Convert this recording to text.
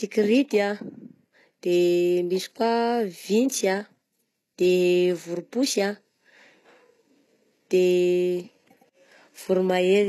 sikirity ah, de misy koa vintsy ah, de voromposy ah, de voromahery.